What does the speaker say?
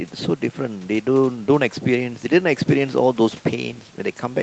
so different they don't don't experience didn't experience those pains when they come back